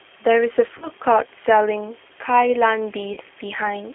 there is a food court selling Kai Lan Beef behind